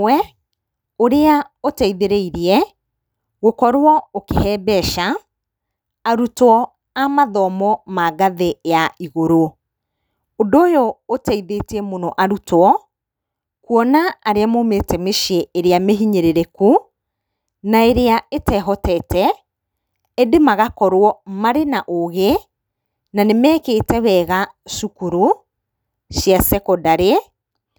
ũmwe ũrĩa ũteithĩrĩirie gũkorwo ũkĩhe mbeca arutwo a mathomo ma ngathĩ ya igũrũ. Ũndũ ũyũ ũteithĩtie mũno arutwo kuona arĩa maumĩte mĩciĩ ĩrĩa mĩhinyĩrĩrĩku na ĩrĩa ĩtehotete ĩndĩ magakorwo marĩ na ũgĩ na nĩmekĩte wega cukuru cia cekondarĩ,